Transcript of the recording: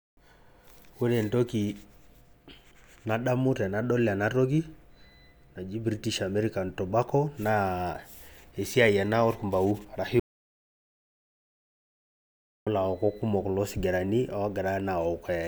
Ore entoki nadamu tenadol ena toki naji British American tobacco naa esiai ena orkumbau orashu laokok kumok loo sigarani oogira naa aok